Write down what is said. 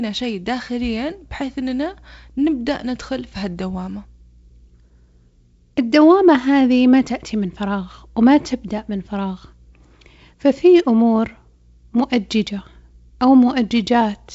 شيء داخليا بحيث أننا نبدأ ندخل في هالدوامة الدوامة هذه ما تأتي من فراغ وما تبدأ من فراغ ففي أمور مؤججة أو مؤججات